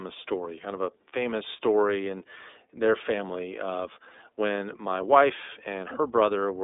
them a story, kind of a famous story in their family of when my wife and her brother